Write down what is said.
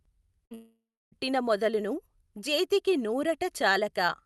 జీవుడుపుట్టిన మొదలును జేతికి నూఱట చాలక।